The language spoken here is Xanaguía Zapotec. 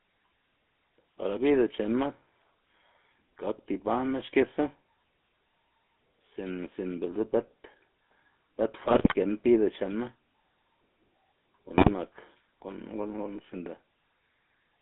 Para bida chenma gakda ibanma xkisa sin- sin- bi'ldza bet bet fers giend bida chenma gunu nak gu'n- gu'n- gu'n- sinda